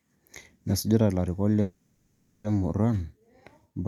Mesujita ilarikok lo muruan